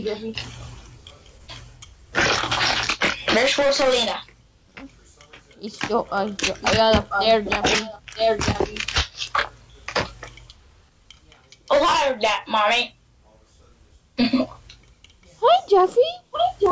Jeffy. Where's Rosalina? Selena? go. still? got, I got up there, Jeffy. There, Jeffy. Oh, I that, mommy. Hi, Jeffy. Hi,